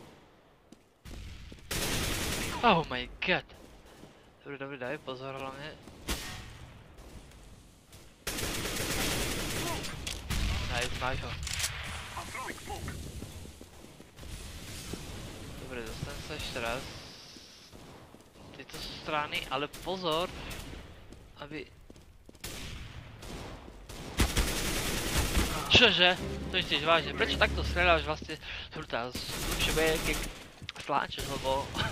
Oh my god. Dobře, dobře, daj pozor hlavně. Nice, máš ho. Dobře, dostanu se ještě raz. Tyto strany, ale pozor, aby... Čože? To ještě vážně, proč takto střeláš vlastně? Hrutá, potřebuje jak sláčeš, lebo